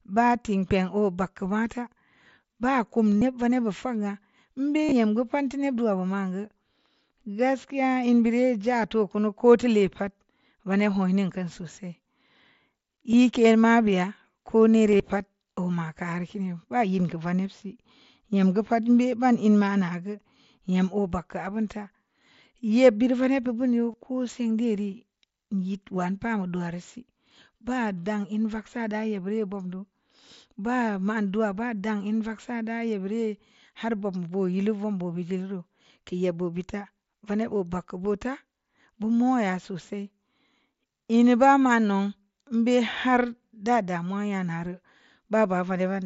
Bə tim piing ‘o’ ba'ak gə matə bə kum nnen va nnen vo fan gə mbe gə pat nnen du'a man gə gaskiya ln biri ja ta kunu ko ti le'pat vani honin kə sosai yi ke mə biya ko ni rə pat ‘o mə kar kini bə nyem kə vaniksi nyem gə pa'at mbe van ln ma nagə nyem ‘o’ bagə abun ta nye mbeu vani babo sin diri nye wu'un pa dua rə sii ba dan ən vaksa də yi burə bug do bə ma'an dua ba də ln vaksa də yi biri har buk bo'e’ levu bo be luru k'e'a bo bi tə vani ‘o’ ba'ak ko butə bumu yə sosai lnu bə manu mbe har də də mun yə na reu baba vani va